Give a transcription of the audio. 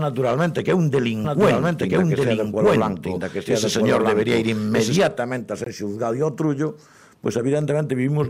naturalmente que é un delincuente, inda que sea de cuelo blanco, ese señor debería ir inmediatamente a ser xuzgado e otrullo, pois evidentemente vivimos